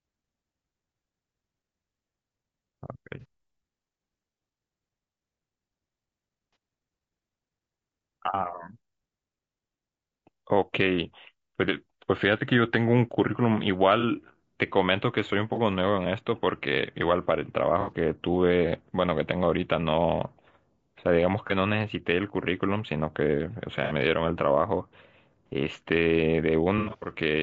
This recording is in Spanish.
ok. Ah, Ok, pero, pues fíjate que yo tengo un currículum, igual te comento que soy un poco nuevo en esto porque igual para el trabajo que tuve, bueno, que tengo ahorita, no, o sea, digamos que no necesité el currículum, sino que, o sea, me dieron el trabajo, este, de una porque